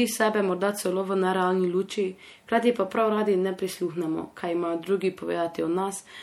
sebe morda celo v nerealni luči, hkrati pa prav radi ne prisluhnemo, kaj imajo drugi povedati o nas,